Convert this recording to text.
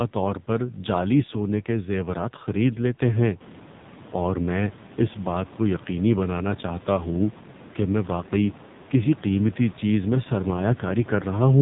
طور پر جعلی سونے کے زیورات خرید لیتے ہیں، اور میں اس بات کو یقینی بنانا چاہتا ہوں کہ میں واقعی کسی قیمتی چیز میں سرمایہ کاری کر رہا